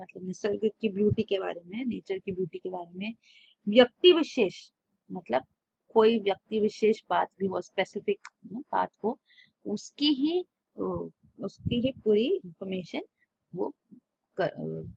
मतलब निसर्ग की ब्यूटी के बारे में नेचर की ब्यूटी के बारे में व्यक्ति विशेष मतलब कोई व्यक्ति विशेष बात भी हो स्पेसिफिक बात हो उसकी ही उसकी ही पूरी इंफॉर्मेशन वो कर,